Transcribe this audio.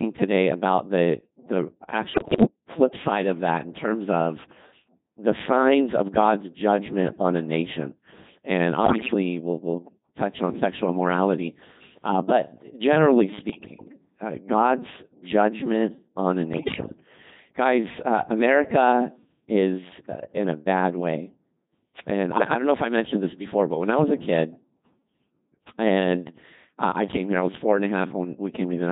today about the the actual flip side of that in terms of the signs of God's judgment on a nation, and obviously we'll we'll touch on sexual immorality, uh, but generally speaking, uh, God's judgment on a nation, guys, uh, America is uh, in a bad way and I, I, don't know if I mentioned this before, but when I was a kid, and uh, I came here, I was four and a half when we came to the